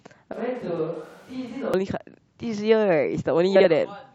I went to this this is the only coun~ this year right is the only year that